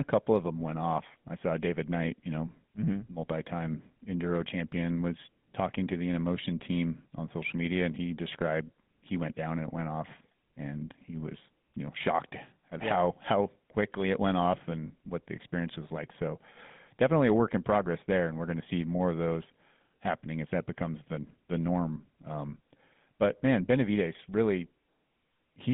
a couple of them went off. I saw David Knight, you know, mm-hmm. multi-time enduro champion, was talking to the InMotion team on social media, and he described he went down and it went off, and he was you know shocked at yeah. how how quickly it went off and what the experience was like. So definitely a work in progress there, and we're going to see more of those happening as that becomes the the norm. Um, but man, Benavides really